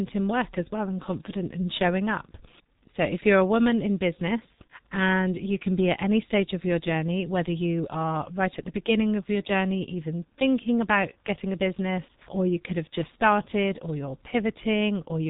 in work as well and confident in showing up. So, if you're a woman in business and you can be at any stage of your journey, whether you are right at the beginning of your journey, even thinking about getting a business, or you could have just started, or you're pivoting, or